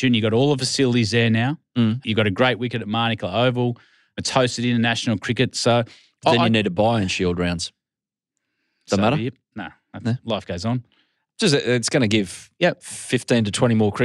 You've got all the facilities there now. Mm. You've got a great wicket at Manuka Oval. It's hosted international cricket. So then I, you need to buy in shield rounds. Does so that matter? No, nah, no. life goes on just uh, it's going to give yep 15 to 20 more